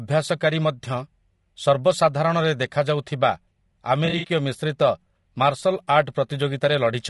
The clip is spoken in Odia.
ଅଭ୍ୟାସକାରୀ ମଧ୍ୟ ସର୍ବସାଧାରଣରେ ଦେଖାଯାଉଥିବା ଆମେରିକୀୟ ମିଶ୍ରିତ ମାର୍ଶଲ୍ ଆର୍ଟ ପ୍ରତିଯୋଗିତାରେ